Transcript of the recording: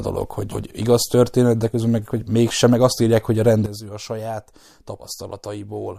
dolog, hogy, hogy igaz történet, de közben meg, hogy mégsem, meg azt írják, hogy a rendező a saját tapasztalataiból